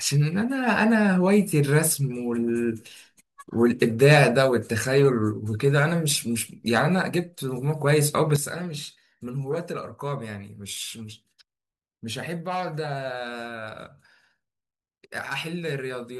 عشان انا انا هوايتي الرسم والابداع ده والتخيل وكده انا مش مش يعني انا جبت مجموع كويس اه بس انا مش من هواة الارقام يعني مش مش مش احب اقعد أ- احل الرياضيات